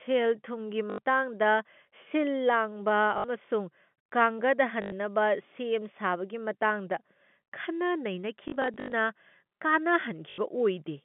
ꯁꯦꯜ ꯊꯨꯝꯒꯤ ꯃꯇꯥꯡꯗ ꯁꯤꯜ ꯂꯥꯡꯕ ꯑꯃꯁꯨꯡ ꯀꯥꯡꯒꯠ ꯍꯟꯅꯕ ꯁꯦꯝ ꯁꯥꯕꯒꯤ ꯃꯇꯥꯡꯗ ꯈꯟꯅ ꯅꯩꯅꯈꯤꯕ ꯑꯗꯨꯅ ꯀꯥꯟꯅꯍꯟꯈꯤꯕ ꯑꯣꯏꯗꯦ꯫